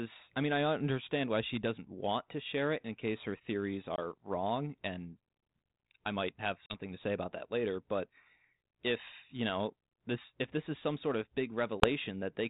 is I mean I understand why she doesn't want to share it in case her theories are wrong and I might have something to say about that later, but if, you know, this if this is some sort of big revelation that they